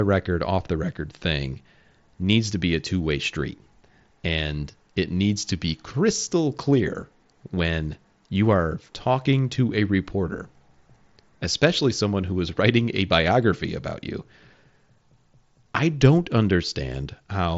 the record, off the record thing needs to be a two way street. And it needs to be crystal clear when you are talking to a reporter, especially someone who is writing a biography about you. I don't understand how